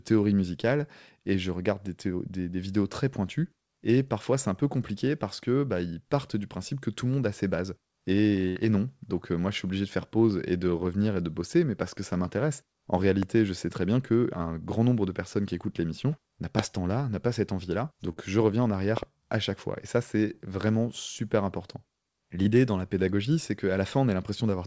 théorie musicale et je regarde des, vidéos très pointues. Et parfois, c'est un peu compliqué parce que bah, ils partent du principe que tout le monde a ses bases. Et, non. Donc, moi, je suis obligé de faire pause et de revenir et de bosser, mais parce que ça m'intéresse. En réalité, je sais très bien que un grand nombre de personnes qui écoutent l'émission n'a pas ce temps-là, n'a pas cette envie-là, donc je reviens en arrière à chaque fois. Et ça, c'est vraiment super important. L'idée dans la pédagogie, c'est qu'à la fin, on a l'impression d'avoir